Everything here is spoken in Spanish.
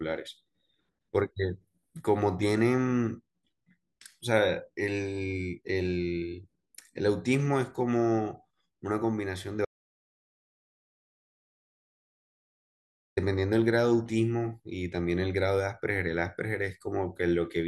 porque como tienen, o sea, el, el, el autismo es como una combinación de dependiendo del grado de autismo y también el grado de Asperger, el Asperger es como que lo que